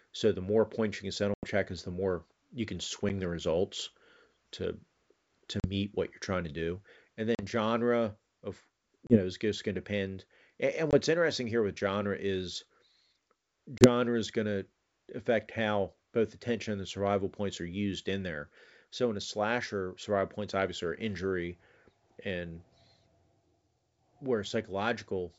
So the more points you can spend check is the more you can swing the results to to meet what you're trying to do. And then genre of you know is just going to depend. And, and what's interesting here with genre is genre is going to affect how both the tension and the survival points are used in there. So in a slasher, survival points obviously are injury, and where psychological